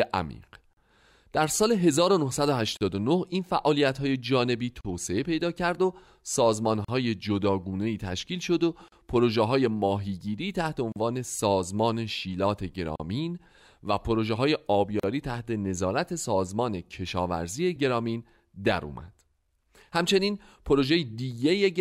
عمیق در سال 1989 این فعالیت های جانبی توسعه پیدا کرد و سازمان های جداگونه ای تشکیل شد و پروژه های ماهیگیری تحت عنوان سازمان شیلات گرامین و پروژه های آبیاری تحت نظارت سازمان کشاورزی گرامین در اومد. همچنین پروژه دیگه